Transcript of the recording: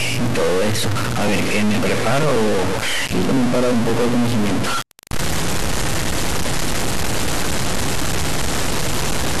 y todo eso. A ver qué me preparo y también para un poco de conocimiento.